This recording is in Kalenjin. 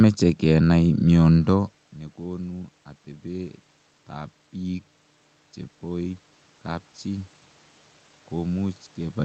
Kemeche kenai miondoo nekonuu atepee ap piik chepoi kapchii komuuch